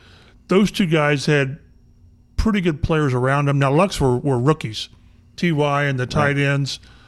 those two guys had pretty good players around them. Now Lucks were, were rookies, Ty and the tight right. ends.